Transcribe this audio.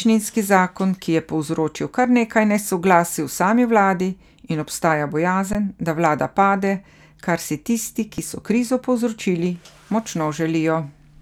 zakon, ki je povzročil kar nekaj nesoglasij v sami vladi, in obstaja bojazen, da vlada pade, kar si tisti, ki so krizo povzročili, močno želijo.